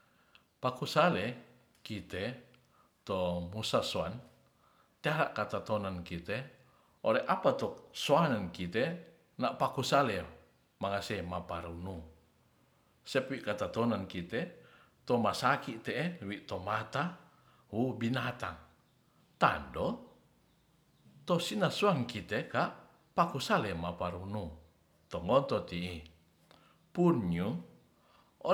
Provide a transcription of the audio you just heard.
Pakusale kite to musasoan te'aha katanonan kite ore' apatok soanen kite napakusale mangase maparunu sepi' katatonan kite tomasaki te'e wi tomata wu binatang tando tosi nasuang kite ka pakusale maparunu tongoto ti punyu